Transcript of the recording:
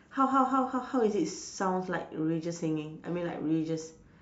how how how how how is it sounds like religious singing I mean like religious